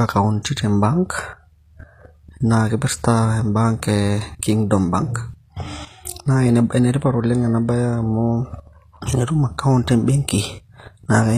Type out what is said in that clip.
onkakaunti tem bank naa kipirrta em bank e kingdom bank naa enetipat oleng ena baye amu enitum account embenki naa